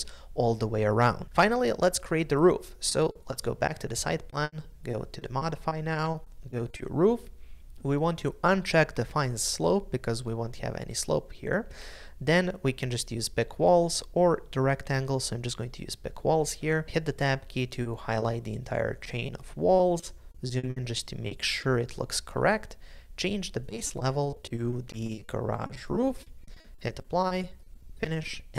all the way around. Finally, let's create the roof. So let's go back to the site plan, go to the modify now, go to roof, we want to uncheck define slope because we won't have any slope here. Then we can just use pick walls or direct rectangle. So I'm just going to use pick walls here. Hit the tab key to highlight the entire chain of walls. Zoom in just to make sure it looks correct. Change the base level to the garage roof. Hit apply finish